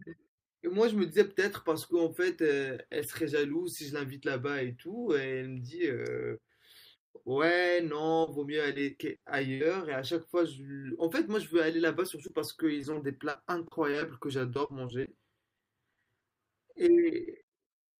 moi, je me disais peut-être parce qu'en fait, euh, elle serait jalouse si je l'invite là-bas et tout. Et elle me dit, euh, ouais, non, vaut mieux aller qu'a- ailleurs. Et à chaque fois, je... en fait, moi, je veux aller là-bas surtout parce qu'ils ont des plats incroyables que j'adore manger. Et,